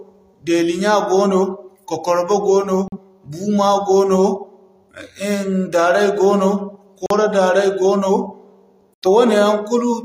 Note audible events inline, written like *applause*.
Deeli ɲya goono, kokwarbey goono, buuma goono, *noise* Daray goono, Kooro Daray goono, wane yaŋ kulu